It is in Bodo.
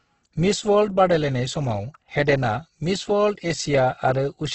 मिस वर्ल्ड बादायलायनाय समाव हेडना "मिस वर्ल्ड - एशिया आरो